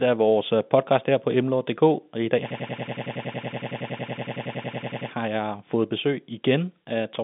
af vores øh, podcast her på emlord.dk, og i dag har jeg fået besøg igen af